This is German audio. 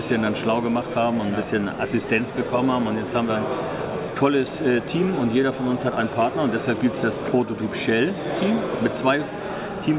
bisschen dann schlau gemacht haben und ein bisschen Assistenz bekommen haben. Und jetzt haben wir ein tolles äh, Team und jeder von uns hat einen Partner. Und deshalb gibt es das Prototyp Shell Team mit zwei